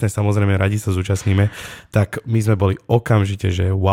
samozrejme, radi sa zúčastníme, tak my sme boli okamžite, že wow,